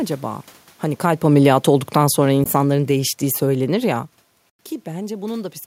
acaba? hani kalp ameliyatı olduktan sonra insanların değiştiği söylenir ya ki bence bunun da